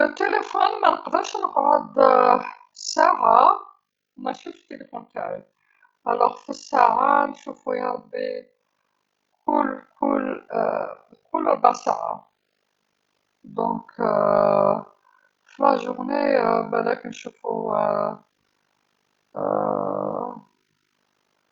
الهاتف مانقدرش نقعد ساعه ومانشوفش الهاتف تاعي، إذن في الساعه نشوفو ياربي كل كل كل ربع ساعه، إذن في اليوم بلاك نشوفو،